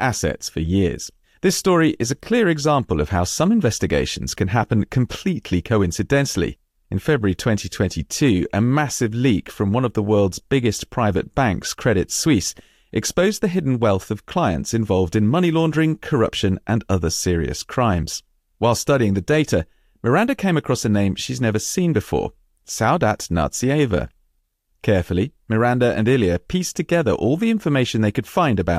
assets for years. This story is a clear example of how some investigations can happen completely coincidentally. In February 2022, a massive leak from one of the world's biggest private banks, Credit Suisse, exposed the hidden wealth of clients involved in money laundering, corruption, and other serious crimes. While studying the data, Miranda came across a name she's never seen before Saudat Nazieva. Carefully, Miranda and Ilya pieced together all the information they could find about